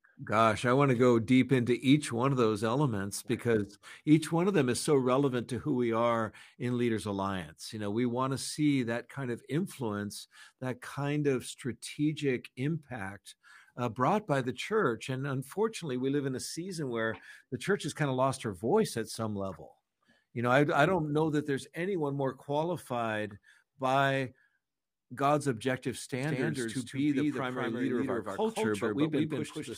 Gosh, I want to go deep into each one of those elements because each one of them is so relevant to who we are in Leaders Alliance. You know, we want to see that kind of influence, that kind of strategic impact uh, brought by the church. And unfortunately, we live in a season where the church has kind of lost her voice at some level. You know, I, I don't know that there's anyone more qualified by God's objective standards to be the primary leader of our culture, but we've been pushed to the